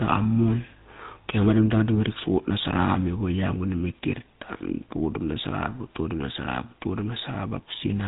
da qamon. Kiama dang dang da ngarik sugut nasaraga, Me voyam gana me kirta nga tuqudam nasor aqa, ba nga tugu dam nasoraga, nga tugudam nasaraqa ba ba